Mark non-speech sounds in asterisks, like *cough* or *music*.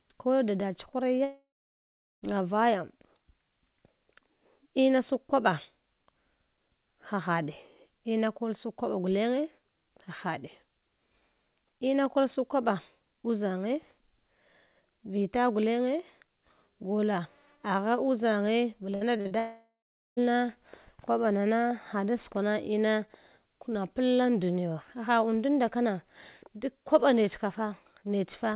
Ko dada ch’huraya na vaya in saku kwaɓa hahaɗe ina kol sak kwaɓa gulenge hahade, ina kol sakw kwaba uʒange vita gulenge gola agha uʒange vlana dadamang ina *hesitation* kwaɓanan, ha da skwana in kuna plan dumwa haha undunda kana dak kwaba nduch ka fa nech fa